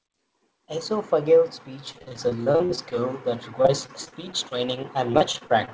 Esophageal speech is a learned skill that requires speech training and much